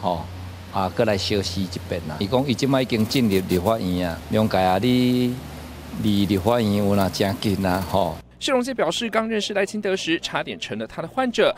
吼啊，过来消息这边啦。伊讲伊即摆已经进入立法院啊，两家啊，你离立法院有哪真近啊，吼。谢荣界表示，刚认识赖清德时，差点成了他的患者，